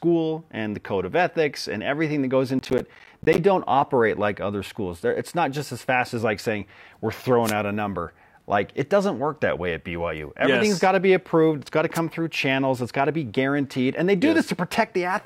school and the code of ethics and everything that goes into it, they don't operate like other schools. They're, it's not just as fast as like saying we're throwing out a number. Like it doesn't work that way at BYU. Everything's yes. got to be approved. It's got to come through channels. It's got to be guaranteed. And they do yes. this to protect the